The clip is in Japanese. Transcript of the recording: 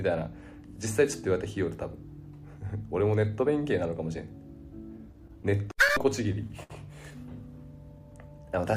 たいな実際ちょっと言われた日より多分 俺もネット弁慶なのかもしれんネットこちぎりでも確